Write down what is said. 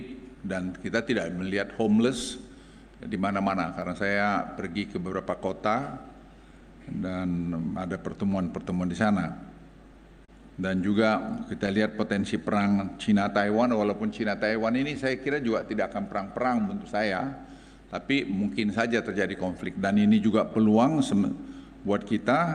dan kita tidak melihat homeless di mana-mana. Karena saya pergi ke beberapa kota dan ada pertemuan-pertemuan di sana. Dan juga kita lihat potensi perang Cina-Taiwan, walaupun Cina-Taiwan ini saya kira juga tidak akan perang-perang menurut saya tapi mungkin saja terjadi konflik dan ini juga peluang buat kita